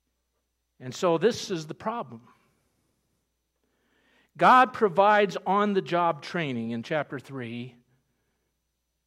And so this is the problem. God provides on the job training in chapter 3,